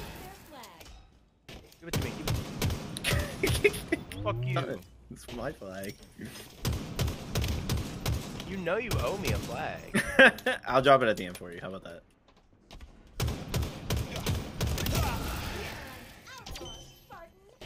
Give it to me. It to me. Fuck you. It's my flag. You know you owe me a flag. I'll drop it at the end for you. How about that?